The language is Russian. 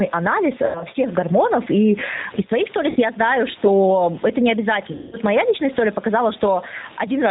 анализ всех гормонов. И из твоих историй я знаю, что это не обязательно. вот моя личная история показала, что один раз